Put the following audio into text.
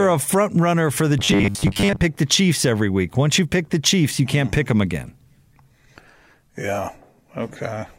a front runner for the Chiefs, you can't pick the Chiefs every week. Once you pick the Chiefs, you can't hmm. pick them again. Yeah. Okay.